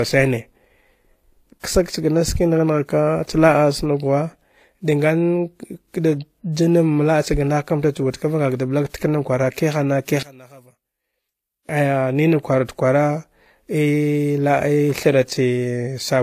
sane ksag cha ga nas ski ngha ngha ka cha la’a sunuk ghwa di nga kɗa janam m la’a cha nah ka. ta chh ga wud kava ngaka da blak tak nam kwana hina ki hana hava aya nina kwaraɗ kwama ei la’ae thana chee